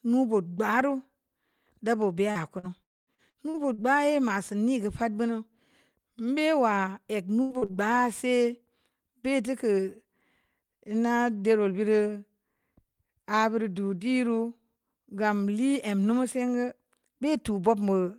nu bu'uk ba'a reu dabu bē'a kunu mōō bud ba ē ma sinii gə pa'at bunu mbē wa ēg bunu ba sē bē tuku na'a dureu bireu əə buru da di'ē reu gam le' am nu sengə bē tō bob mōo